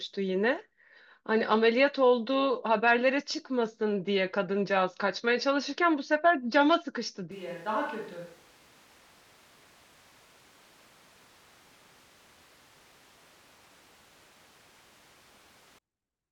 yine. Hani ameliyat olduğu haberlere çıkmasın diye kadıncağız kaçmaya çalışırken bu sefer cama sıkıştı diye. Daha kötü.